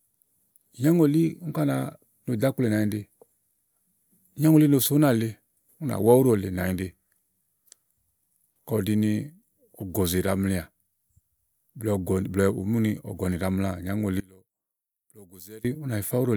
kà no ɖò àkple nànyiɖe. Ìnyàŋòlí no só ùna ele nanyiɖe ù nà wà òɖòle. Kɔ ùɖini ògózè ɖàa mlià blɛ̀ɛ ùú mu ni ɔ̀gɔ̀ní ɖàa mla ìnyàŋòlí lɔ. Kàɖi ògòzè ɛɖi ùna yifà